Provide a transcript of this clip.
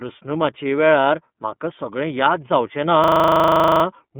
प्रस्नमाचये वेळार म्हाका सगळें याद जावचें ना